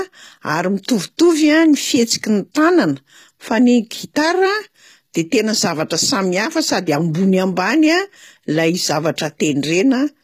ary mitovitovy a ny fihetsiky ny tanana fa ny gitara de tena zavatra samy hafa sady ambony ambany lay zavatra tendrena